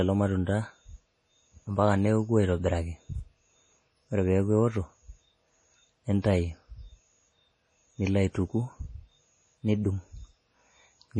lelo matunda mpaka neoku aitobiraki ore peeku eoto nintayu nilo aituku nidung